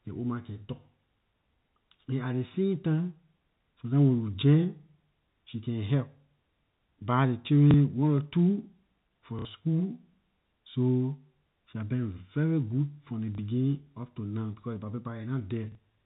ley oldma can talk and at ley same time some times when we jam she can help buy ley children one or two for school, so she have been very good from ley beginning up to now, becor ley papay pah it nah there,